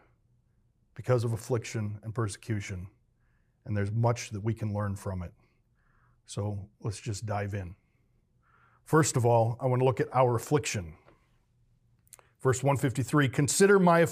because of affliction and persecution, and there's much that we can learn from it. So let's just dive in. First of all, I want to look at our affliction. Verse 153 Consider my